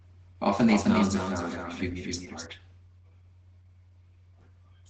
Often these mounds are found every few metres apart.